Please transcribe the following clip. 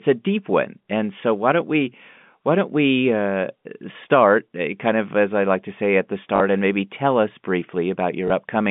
a deep one, and so why don't we why don't we uh, start uh, kind of as I like to say at the start, and maybe tell us briefly about your upcoming.